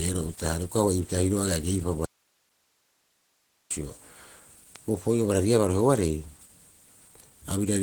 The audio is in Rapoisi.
hareeroo uta'aha are ukahua. Eitahiro'oo age'ageupa bai, bisio bo opoi'oo barariaba roheoarei